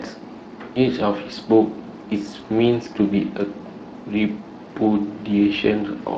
each of his books is means to be A repudiation